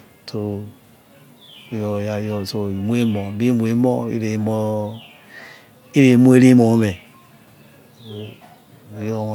to iroyayor so imo i emoh abi moi emoh iroh emoh eri moh meh so